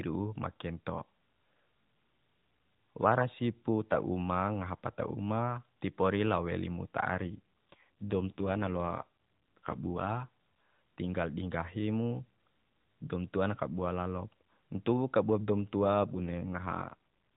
ru'u ma kento wara si pu ta uma ngaha pa ta uma ti pori lao weli mu ta ari doum tua na loa kabua tinggal di nggahi mu daoum tua na kabua lalop ntuwu kabuab doum tua bune ngaha